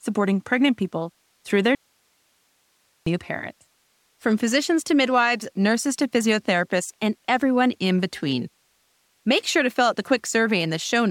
supporting pregnant people through their new parents. From physicians to midwives, nurses to physiotherapists, and everyone in between. Make sure to fill out the quick survey in the show